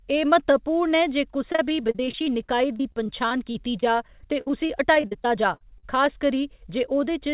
एह्‌‌ म्हत्तवपूर्ण ऐ जे कुसै बी बिदेशी निकाय दी पन्छान कीती जाऽ ते उसी हटाई दित्ता जाऽ, खासकरी जे ओह्‌‌‌‌दे च